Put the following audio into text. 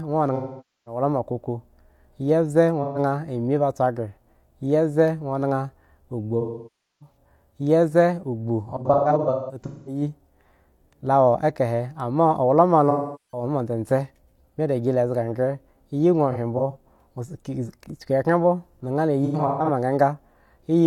ŋwo naha owlama kuku iyi mbze ŋwo naha ami ba tso ghre iyi mbze ŋwo naha agbu iyi mbze ogbu ba nga ba tspi lo yi lo wo ekahe ama owlama ma dzedze bmi dagi la zga ghre iyi gŋo hwin mbo uchuku ekhre mbo naha la iya hwon tama nganga iyi